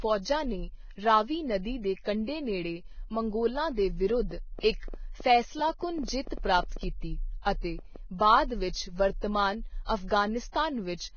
ਫੌਜਾਂ ਨੇ ਰਾਵੀ ਨਦੀ ਦੇ ਕੰਢੇ ਨੇੜੇ ਮੰਗੋਲਾਂ ਦੇ ਵਿਰੁੱਧ ਇੱਕ ਫੈਸਲਾਕੁੰਨ ਜਿੱਤ ਪ੍ਰਾਪਤ ਕੀਤੀ, ਅਤੇ ਬਾਅਦ ਵਿੱਚ ਵਰਤਮਾਨ ਅਫ਼ਗ਼ਾਨਿਸਤਾਨ ਵਿੱਚ